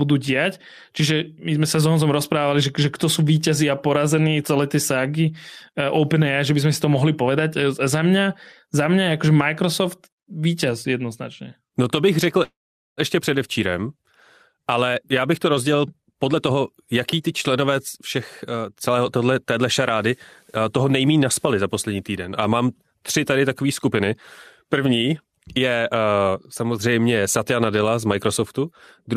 budú diať. Čiže my sme sa s Honzom rozprávali, že, že kto sú víťazi a porazení celé tie ságy e, OpenAI, že by sme si to mohli povedať. A e, za mňa, za mňa akože Microsoft víťaz jednoznačne. No to bych řekl ešte předevčírem, ale já bych to rozdělil podľa toho, jaký ty členové všech eh, celého tohle, téhle šarády eh, toho nejmí naspali za poslední týden. A mám tři tady takové skupiny. První je uh, samozřejmě Satya Nadella z Microsoftu,